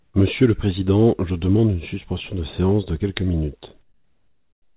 Monsieur le président, je demande une suspension de séance de quelques minutes.